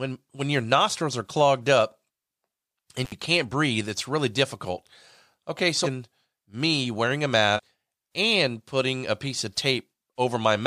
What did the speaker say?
when when your nostrils are clogged up, and you can't breathe, it's really difficult. Okay, so imagine me wearing a mask and putting a piece of tape over my